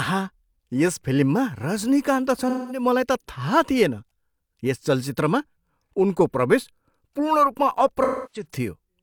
आहा! यस फिल्ममा रजनीकान्त छन् मलाई त थाहा थिएन। यस चलचित्रमा उनको प्रवेश पूर्ण रूपमा अप्रत्याशित थियो।